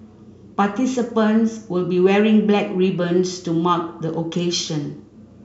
participants will be wearing black ribbons to mark the occasion